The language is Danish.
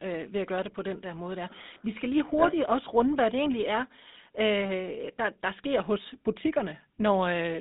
øh, ved at gøre det på den der måde der. Vi skal lige hurtigt ja. også runde, hvad det egentlig er, øh, der, der sker hos butikkerne, når, øh,